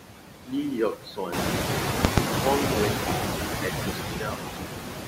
Lee Yock Suan Huang Wenhong and Christina Ong